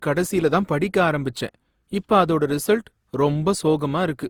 கடைசில தான் படிக்க ஆரம்பிச்சேன், இப்ப அதோட ரிசல்ட் ரொம்ப சோகமா இருக்கு.